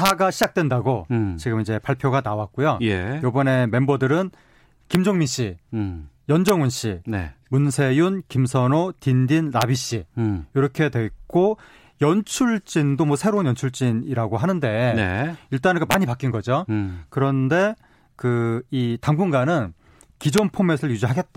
4가 시작된다고 음. 지금 이제 발표가 나왔고요. 예. 요번에 멤버들은 김종민 씨, 음. 연정훈 씨, 네. 문세윤, 김선호, 딘딘, 라비 씨. 음. 이렇게 돼 있고 연출진도 뭐 새로운 연출진이라고 하는데 네. 일단은 그 많이 바뀐 거죠. 음. 그런데 그이 당분간은 기존 포맷을 유지하겠다.